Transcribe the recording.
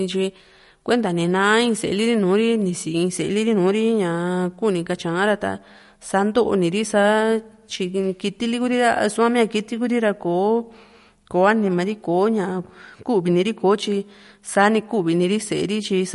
tyi kuenta ni na´a in sée li ri nùù ri kíni katya´ra sa ntooni ri sa tyi kiti li Kuri ra isua mía kitili Kuri ra kò´o anima ri ko´ña kuvini ri kotyi sa´ni kuvini ri sée ri tyi